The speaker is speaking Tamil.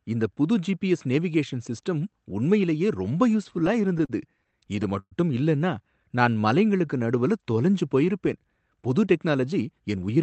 இந்த புது ஜிபிஎஸ் நேவிகேஷன் சிஸ்டம் உண்மையிலேயே ரொம்ப யூஸ்ஃபுல்லா இருந்தது, இது மட்டும் இல்லன்னா நான் மலைங்களுக்கு நடுவுல தொலைஞ்சு போயிருப்பேன். புது டெக்னாலஜி என்